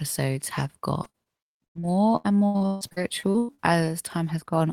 episodes have got more and more spiritual as time has gone